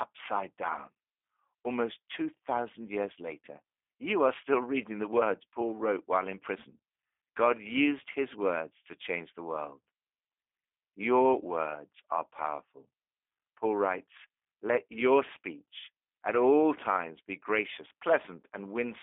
upside down. Almost 2,000 years later, you are still reading the words Paul wrote while in prison. God used his words to change the world. Your words are powerful. Paul writes, Let your speech at all times be gracious, pleasant, and winsome,